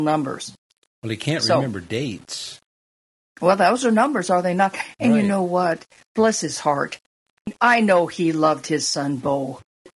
numbers. Well, he can't so, remember dates. Well, those are numbers, are they not? And right. you know what? Bless his heart. I know he loved his son Beau.